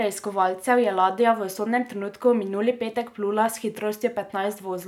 preiskovalcev je ladja v usodnem trenutku minuli petek plula s hitrostjo petnajst